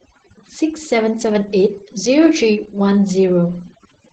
six seven seven eight Zero three one Zero